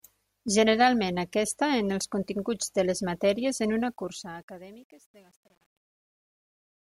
Generalment aquesta en els continguts de les matèries en una cursa acadèmiques de gastronomia.